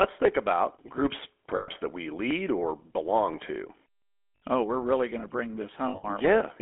Let's think about groups perhaps that we lead or belong to. Oh, we're really going to bring this home, aren't yeah, we?